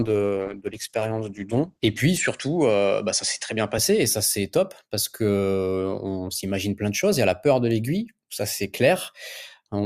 de, l'expérience du don. Et puis surtout, euh, bah, ça s'est très bien passé et ça c'est top parce que euh, on s'imagine plein de choses. Il y a la peur de l'aiguille, ça c'est clair. On,